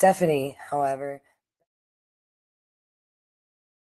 Stephanie, however, bested the assassin in combat.